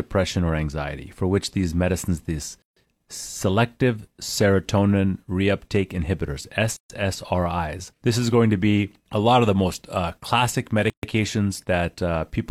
depression or anxiety for which these medicines these selective serotonin reuptake inhibitors, SSRIs. This is going to be a lot of the most uh, classic medications that uh, people